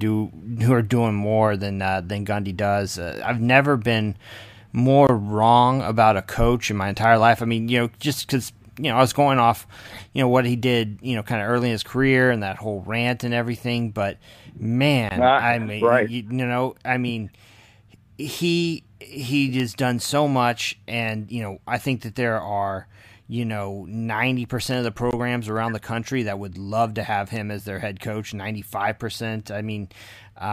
do who are doing more than uh, than Gundy does. Uh, I've never been more wrong about a coach in my entire life. I mean, you know, just because you know, I was going off, you know, what he did, you know, kind of early in his career and that whole rant and everything. But man, I mean, right. you, you, know, I mean, he he has done so much, and you know, I think that there are you know, 90% of the programs around the country that would love to have him as their head coach, 95%. I mean,